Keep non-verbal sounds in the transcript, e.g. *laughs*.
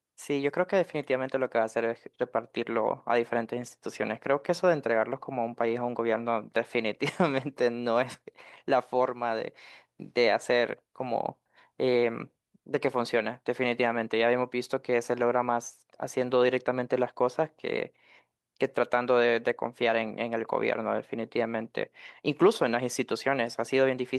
Sí, yo creo que definitivamente lo que va a hacer es repartirlo a diferentes instituciones. Creo que eso de entregarlos como a un país, a un gobierno, definitivamente *laughs* no es la forma de, de hacer como em, de que funcione, definitivamente. Ya hemos visto que se logra más haciendo directamente las cosas que, que tratando de, de confiar en, en el gobierno, definitivamente. Incluso en las instituciones. Ha sido bien difícil.